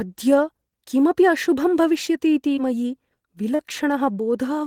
अद्य किमपि अशुभं भविष्यतीति मयि विलक्षणः बोधः